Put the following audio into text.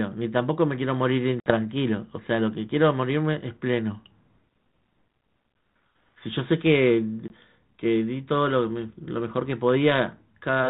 ni tampoco me quiero morir intranquilo. O sea, lo que quiero morirme es pleno. Si yo sé que, que di todo lo, me- lo mejor que podía cada